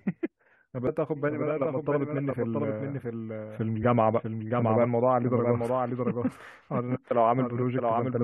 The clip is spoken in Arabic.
انا بدأت اخد بالي منها لما اتطلبت مني في في الجامعة بقى لما بقى الموضوع عليه درجات قال انت لو عامل بروجكت فانت